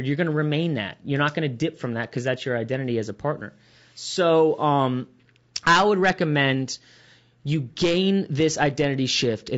you're going to remain that. You're not going to dip from that because that's your identity as a partner. So um, I would recommend you gain this identity shift and